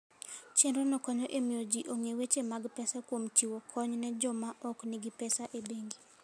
Chenrono konyo e miyo ji ong'e weche mag pesa kuom chiwo kony ne jogo ma ok nigi pesa e bengi.